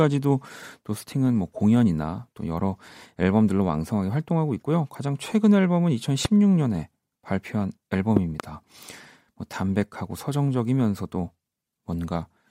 또 스팅은 뭐 공연이나 또 여러 앨범들로 왕성하게 활동하고 있고요. 가장 최근 앨범은 2016년에 발표한 앨범입니다. 뭐 담백하고 서정적이면서도 뭔가